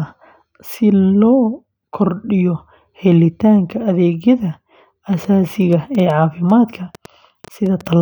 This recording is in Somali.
ah si loo kordhiyo helitaanka adeegyada aasaasiga ah ee caafimaadka, sida